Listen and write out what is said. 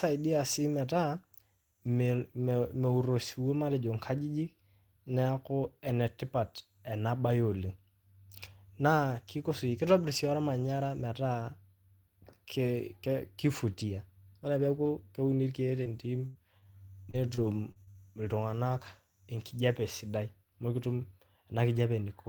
keisaidia sii metaa meur esuwuo matejo inkajijik naaku enetipat en baye oleng, naaku keitobirr sii olmanyarra meta keivutia, ore peaku keuni irkeek te intim netum ltunganak inkeje sidai, nikitum ana kijepe nikiok